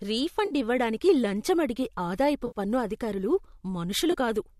Refund ఇవ్వడానికి లంచం అడిగే ఆదాయపు పన్ను అధికారులు మనుషులు కాదు.